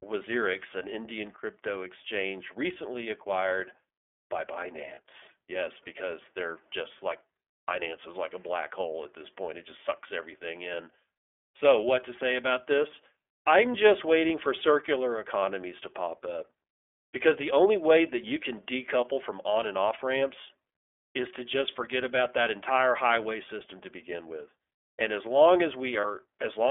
WazirX, an Indian crypto exchange recently acquired by Binance. Yes, because they're just like Binance is like a black hole at this point. It just sucks everything in. So, what to say about this? I'm just waiting for circular economies to pop up. Because the only way that you can decouple from on and off ramps is to just forget about that entire highway system to begin with. And as long as we are, as